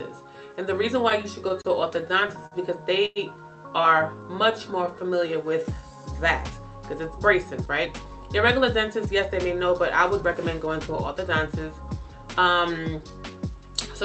And the reason why you should go to an orthodontist is because they are much more familiar with that because it's braces, right? Your regular dentist, yes, they may know, but I would recommend going to an orthodontist. Um, so